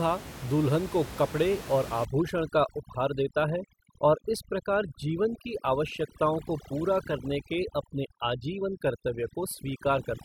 दुल्हन को कपड़े और आभूषण का उपहार देता है और इस प्रकार जीवन की आवश्यकताओं को पूरा करने के अपने आजीवन कर्तव्य को स्वीकार करता